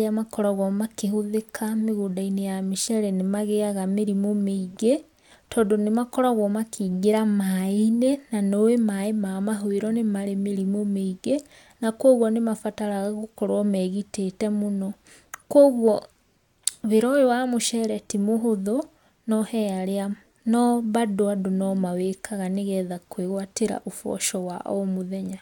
arĩa makoragwo makĩhũthĩka mĩgũnda inĩ ya mĩcere nĩ magĩaga mĩrimũ mĩĩngĩ tondũ nĩmakoragwo makĩ ingĩra maĩ inĩ na nĩ ũĩ maĩ mahũĩro nĩ marĩ mĩrimũ mĩingĩ, na kũogwo nĩ mabataraga gũkorwo megĩtĩte mũno kũogwo wĩra ũyũ wa mũcere tĩ mũhũthũ no he arĩa no bado andũ nĩmawĩkaga nĩgetha kwĩgwatĩra ũboco wa o mũthenya.